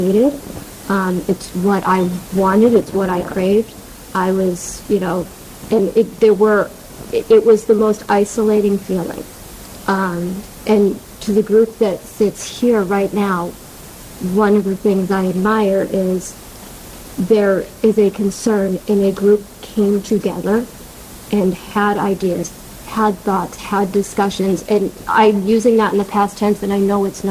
needed. Um, it's what I wanted. It's what I craved. I was, you know, and it, there were, it, it was the most isolating feeling. Um, and to the group that sits here right now, one of the things I admire is there is a concern and a group came together and had ideas had thoughts, had discussions, and I'm using that in the past tense, and I know it's